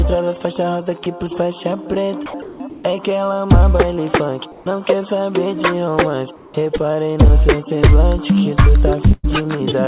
Traz as faixas rosa aqui pros faixa preta é que ela ama baile funk, não quer saber de romance Reparei no seu semblante que tu tá afim de me dar